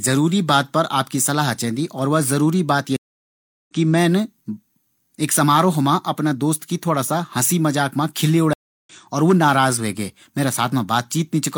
जरूरी बात पर आपकी सलाह चैन्दी। और वा बात या कि मैंन एक समारोह मा अपना दोस्त की हंसी मजाक मा खिल्ली उड़े और वू नाराज ह्वे गे। मेरा साथ मा बातचीत नी च